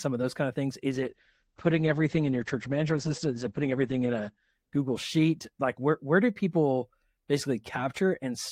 some of those kind of things is it putting everything in your church management system is it putting everything in a google sheet like where where do people basically capture and